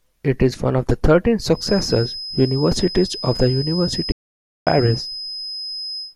It is one of the thirteen successor universities of the University Paris.